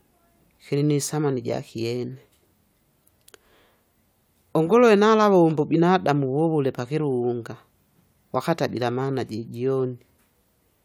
hili ni samani ja hyene, unguluwi nalawumbu binadamu wuwule pakiluwunga, wakati ajila maana jijoni,